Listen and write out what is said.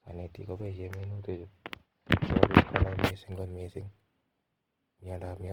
sikopit konai